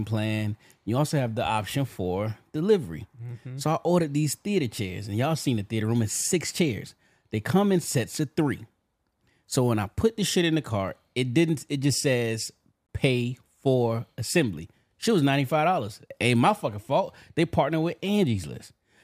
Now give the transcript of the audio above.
plan. You also have the option for delivery. Mm-hmm. So I ordered these theater chairs, and y'all seen the theater room is six chairs. They come in sets of three. So when I put the shit in the cart, it didn't. It just says pay for assembly. She was ninety five dollars. Ain't my fucking fault. They partnered with Angie's List.